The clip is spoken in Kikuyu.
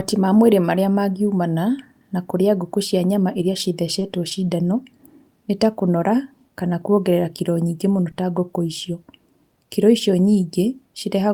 ma mwĩrĩ marĩa mangiumana na, na kũrĩa ngũkũ cia nyama iria cithecetwo cindano, nĩtakũnora, kana kuongerera kiro nyingĩ mũno ta ngũkũ icio. Kiro icio nyingĩ, cirehagwo